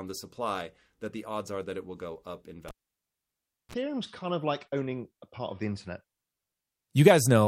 the supply, that the odds are that it will go up in Ethereum's kind of like owning a part of the internet. You guys know